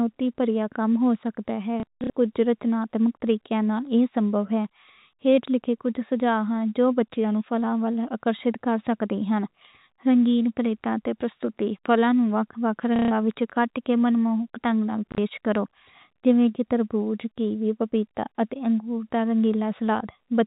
چُنوتی بھریا کم ہو سکدا ہے۔ پر کچھ رچناتمک طریقیاں نال ایہ ممکن ہے۔ ہیٹھ لکھے کچھ سجھاؤ جو بچیاں نوں پھلاں ول اکرشِت کر سکدے ہن۔ رنگین پلیٹاں وچ پھلاں نوں وکھ وکھ کٹ کے من موہن ڈھنگ نال پیش کرو۔ جیویں تربوز، کیوی، پپیتا، انگور تے رنگ برنگے سواد۔